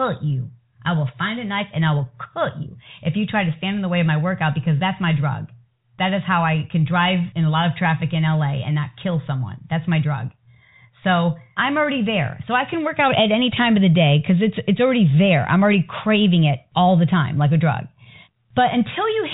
cut you I will find a knife and I will cut you if you try to stand in the way of my workout because that's my drug. That is how I can drive in a lot of traffic in LA and not kill someone. That's my drug. So I'm already there. So I can work out at any time of the day because it's it's already there. I'm already craving it all the time, like a drug. But until you